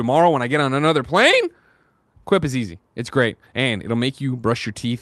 tomorrow when I get on another plane. Quip is easy. It's great, and it'll make you brush your teeth